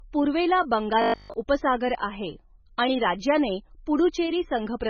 पूर्वेला बंगालचा उपसागर आहे आणि राज्याने पुडुचेरी